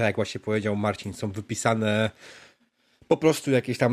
jak właśnie powiedział Marcin, są wypisane po prostu jakieś tam